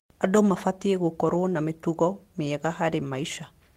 Andũ mabatiĩ gũkorwo na mĩtugo mĩega harĩ maica.